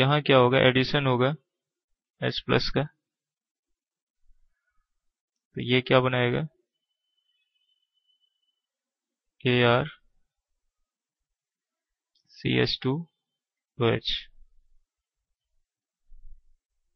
यहाँ क्या होगा एडिशन होगा एस प्लस का तो ये क्या बनाएगा A R C S two H